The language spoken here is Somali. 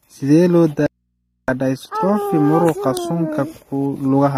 Sidee loo dystrophy muruqa suunka lugaha?